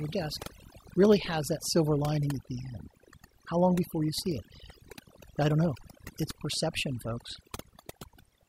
your desk, really has that silver lining at the end. How long before you see it? I don't know. It's perception, folks.